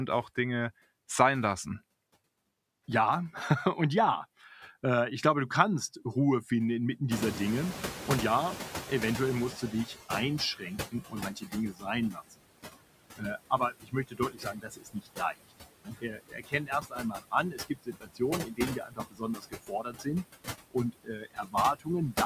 auch Dinge sein lassen? Ja und ja. Äh, ich glaube, du kannst Ruhe finden inmitten dieser Dinge. Und ja, eventuell musst du dich einschränken und manche Dinge sein lassen. Äh, aber ich möchte deutlich sagen, das ist nicht leicht. Wir erkennen erst einmal an, es gibt Situationen, in denen wir einfach besonders gefordert sind und äh, Erwartungen